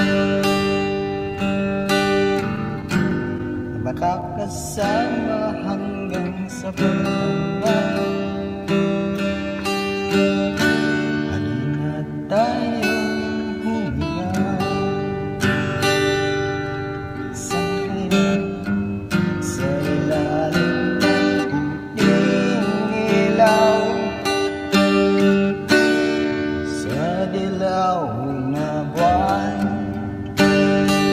Baka kasama hanggang sa pagkakas